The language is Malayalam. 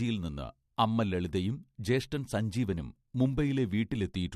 നിന്ന് അമ്മ ലളിതയും ജ്യേഷ്ഠൻ സജ്ഞീവനും മുംബൈയിലെ വീട്ടിലെത്തിയിട്ടുണ്ട്